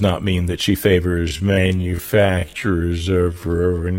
not mean that she favors manufacturers over